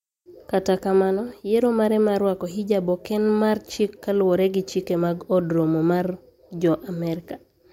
Kata kamano, yiero mare mar rwako hijab ok en mar chik kaluwore gi chike mag Od Romo mar Jo-Amerka.